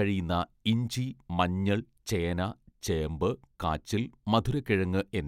കഴിയുന്ന ഇഞ്ചി മഞ്ഞൾ ചേന ചേമ്പ് കാച്ചിൽ മധുരക്കിഴങ്ങ്